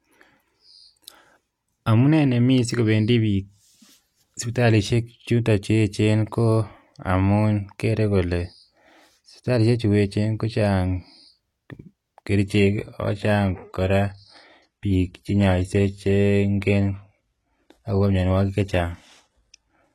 Amunee nemi sikopendi biik sipitalisiek chuton cheechen koo amun kere kole sipitalisiek chu echen kochang' kerichek ak kochang' kora bik che nyoishe chengen akobo mianwokik chechang'